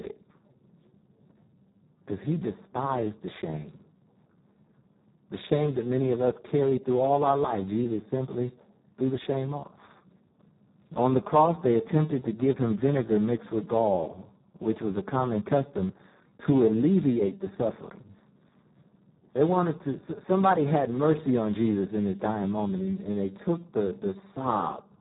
it. Because he despised the shame. The shame that many of us carry through all our life, Jesus simply threw the shame off. On the cross, they attempted to give him vinegar mixed with gall, which was a common custom to alleviate the suffering. They wanted to, somebody had mercy on Jesus in his dying moment, and, and they took the, the sob